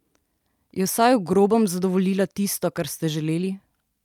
Je vsaj v grobem zadovoljila tisto, kar ste želeli?